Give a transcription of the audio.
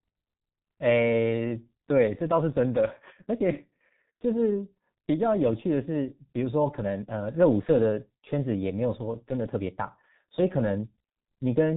诶，对，这倒是真的，而且就是比较有趣的是，比如说可能呃热舞社的圈子也没有说真的特别大，所以可能你跟